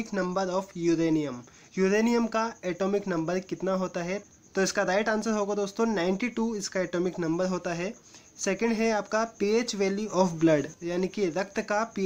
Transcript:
number of uranium uranium का atomic number कितना होता है तो इसका राइट आंसर होगा दोस्तों 92 इसका एटॉमिक नंबर होता है सेकंड है आपका पीएच वैल्यू ऑफ ब्लड यानी कि रक्त का